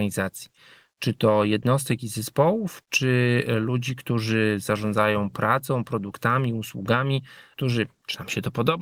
organizacji, czy to jednostek i zespołów, czy ludzi, którzy zarządzają pracą, produktami, usługami, którzy, czy nam się to podoba,